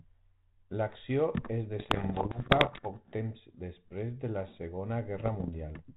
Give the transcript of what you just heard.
L'acció es desenvolupa poc temps després de la Segona Guerra mundial.